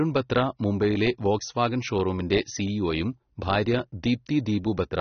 ബത്ര മുംബൈയിലെ Volkswagen ഷോറൂമിന്റെ സിഇഒയും ഭാര്യ ദീപ്തി ദീപു ബത്ര